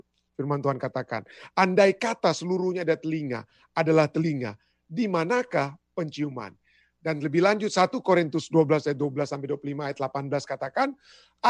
Firman Tuhan katakan, andai kata seluruhnya ada telinga, adalah telinga. Di manakah penciuman? Dan lebih lanjut 1 Korintus 12 ayat 12 sampai 25 ayat 18 katakan